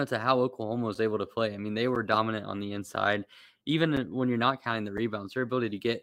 to how Oklahoma was able to play. I mean, they were dominant on the inside, even when you're not counting the rebounds, their ability to get